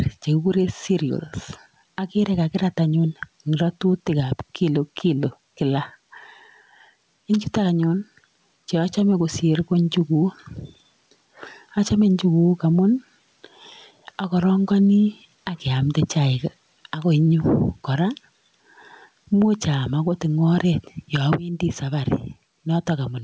chekikureen cerials akere kakirat koterchiin achamee missing amun tugun cheuu njuguuk amuchii andee maah akayooooo akapeel kosaiyaaa akaamatee eng